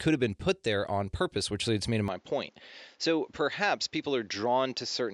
could have been put there on purpose which leads me to my point so perhaps people are drawn to certain